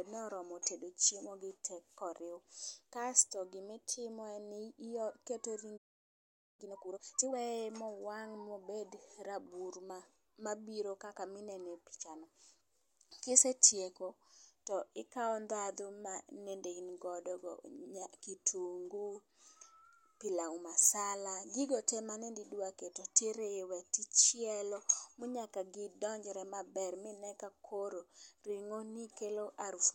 bed ni oromo tedo chiemo gi tee kowir. Kasto gimitimo en ni iketo ringi no kuro tiweye mowang' mobed rabuor ma mabiro kaka minene picha ni . Kisetieko tikawo ndhahu ma nende in go kitungu , pilau masala gigo te manende idwa keto tiriwe , tichielo manyaka gidonjre maber mine ka koro ring'o ni kelo arufu